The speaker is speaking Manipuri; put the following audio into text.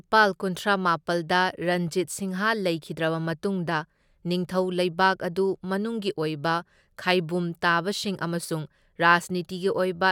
ꯀꯨꯟꯊ꯭ꯔꯥꯃꯥꯄꯜꯗ ꯔꯟꯖꯤꯠ ꯁꯤꯡꯍ ꯂꯩꯈꯤꯗ꯭ꯔꯕ ꯃꯇꯨꯡꯗ, ꯅꯤꯡꯊꯧ ꯂꯩꯕꯥꯛ ꯑꯗꯨ ꯃꯅꯨꯡꯒꯤ ꯑꯣꯏꯕ ꯈꯥꯢꯕꯨꯝ ꯇꯥꯕꯁꯤꯡ ꯑꯃꯁꯨꯡ ꯔꯥꯖꯅꯤꯇꯤꯒꯤ ꯑꯣꯏꯕ